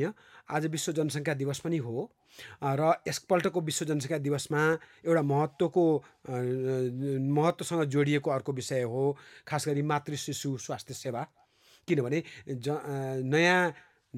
आज विश्व जनसङ्ख्या दिवस पनि हो र यसपल्टको विश्व जनसङ्ख्या दिवसमा एउटा महत्त्वको महत्त्वसँग जोडिएको अर्को विषय हो खास गरी मातृ शिशु स्वास्थ्य सेवा किनभने ज नयाँ